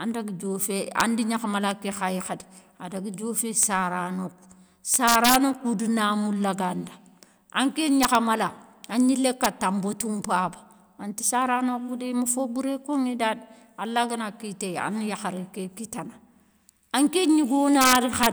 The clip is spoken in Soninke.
andaga dioféani gnakhamala ké khayi khadi, adaga diofé sarano, sarano kou di namou laga nda, anké gnakhamala an yilé kata botoumpaba, anti sarano kou dé imi fobouré konŋindadé, ala gana kitéy, ana yakharé ké kitana, anké gnigo nari khadi,